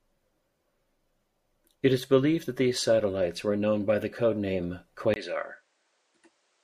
It is believed that these satellites were known by the code name "Quasar".